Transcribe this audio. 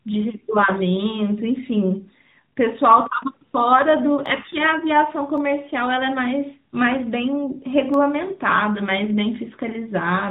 de regulamento, enfim. O pessoal estava fora do. É que a aviação comercial ela é mais, mais bem regulamentada, mais bem fiscalizada,